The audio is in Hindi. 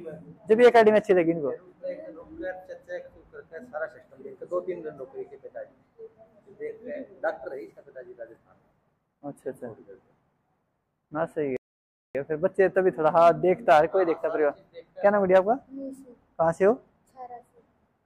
जब ये अकेडमी अच्छी लगी इनको का सारा सिस्टम देखकर दो तीन दिन नौकरी के पिताजी डॉक्टर है इसका पिताजी राजस्थान अच्छा अच्छा ना हाँ, सही है फिर बच्चे तभी थोड़ा हाँ देखता है कोई देखता परिवार हाँ, क्या नाम बढ़िया आपका कहाँ से हो कहाँ